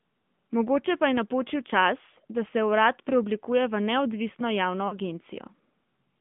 Mogoče pa je napočil čas, da se urad preoblikuje v neodvisno javno agencijo.